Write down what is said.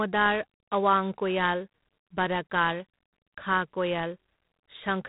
ꯗꯥꯃꯣꯗꯔ, ꯑꯋꯥꯡ ꯀꯣꯌꯜ, ꯕꯔꯥꯀꯔ, ꯈꯥ ꯀꯣꯌꯜ, ꯁꯪꯈ